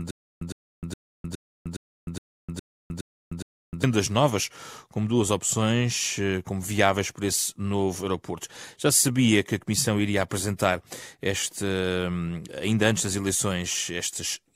Vendas Novas como duas opções eh, como viáveis para esse novo aeroporto. Já se sabia que a Comissão iria apresentar, este, hum, ainda antes das eleições, estas